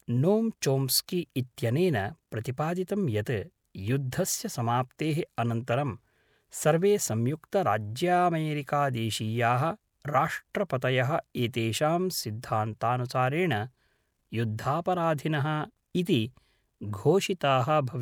नोम् Chomsky इत्यनेन प्रतिपादितं यत् युद्धस्य समाप्तेः अनन्तरं सर्वे संयुक्तराज्यामेरिकदेशीयाः राष्ट्रपतयः एतेषां सिद्धान्तानुसारेण युद्धापराधिनः इति घोषिताः